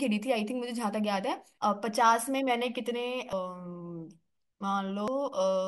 खेली थी I think मुझे जहां तक याद है पचास में मैंने कितने अ, मान लो